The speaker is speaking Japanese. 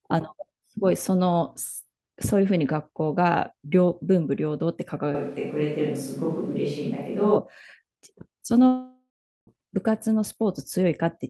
あの、すごいその、そういうふうに学校が両文武両道って掲げてくれてるのすごく嬉しいんだけど、その部活のスポーツ強いかって言